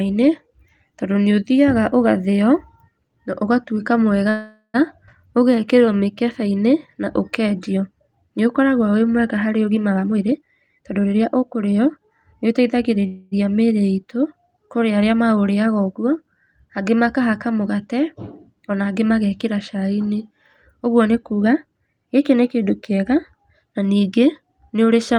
tondũ nĩ ũthiaga ũgathĩo na ũgatũĩka mwega ũgekĩrwo mĩkebe-inĩ na ũkendio. Nĩ ũkoragwo wĩ mwega harĩ ũgima wa mũĩrĩ tondũ rĩrĩa ũkũrĩo nĩ ũteithagĩrĩria mĩĩrĩ itũ. Kũrĩ arĩa maũrĩaga ũguo angĩ makahaka mũgate ona angĩ magekĩra cai-inĩ . Ũguo nĩ kuga gĩkĩ nĩ kĩndũ kĩega na ningĩ nĩ ũrĩ